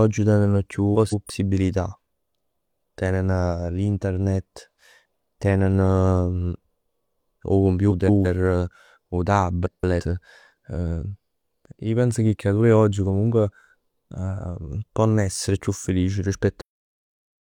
oggi tenen chiù possibilità. Tenen l'internet, tenen 'o computer, 'o tablet. Ij pens che 'e creatur 'e oggi, ponno essere chiù felic rispett